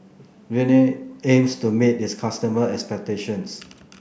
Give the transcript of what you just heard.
Rene aims to meet its customer expectations